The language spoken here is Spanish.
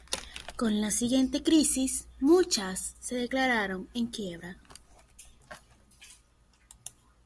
Con la siguiente crisis muchas se declararon en quiebra.